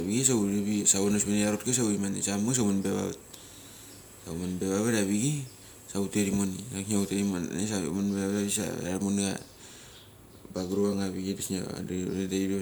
avichei hurivi sa vono siminia arotki sa huri mene samek sa human pe vavat. Human pe vavat avichei sa hutet imone daki ia hutek sa humen pa vat avik. Tarrumana bagurangabik kisnia vandi tivas